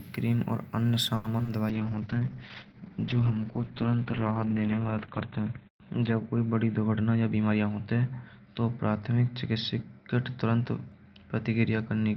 क्रीम और अन्य सामान दवाइयां होते हैं। कोई बड़ी दुर्घटना या बीमारियां होते हैं। तो प्राथमिक चिकित्सा गथ तुरन्त प्रतिक्रिया करने